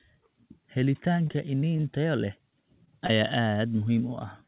Helitaanka iniin tayo leh ayaa aad muhiim u ah.